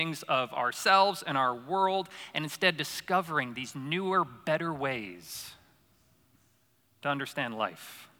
of ourselves and our world, and instead discovering these newer, better ways to understand life.